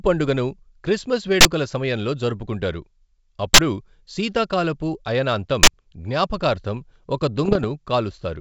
పండుగను క్రిస్మస్ వేడుకల సమయంలో జరుపుకుంటారు, అప్పుడు శీతాకాలపు అయనాంతం జ్ఞాపకార్థం ఒక దుంగను కాలుస్తారు.